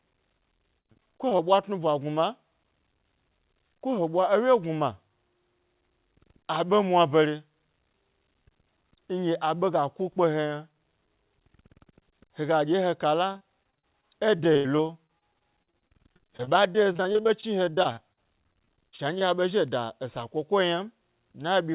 ko he ɓwa tnu ɓwa gnuma, ko he ɓwa ewye gnuma aɓe mwa bare nɗye aɓe ga ku kpe he yna hega ɗye he kala ede yi lo he ɓa de ezna ɗye ɓe chni heda shna nɗye he zhi he da esa koko yna m dna he ɓyi